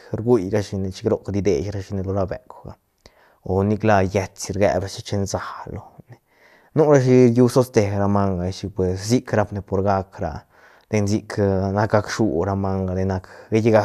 rgui rashine chic roc ri deirashine lo ra beukga o nic la llët si rgeb rashi chen sä lone nu rashi riutoste ra manga ish chic pues sic gacne por gac ra ten sic nac gac shu ramanga den nac geitk